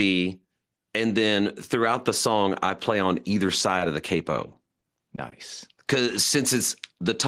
D. And then throughout the song, I play on either side of the capo. Nice. Because since it's the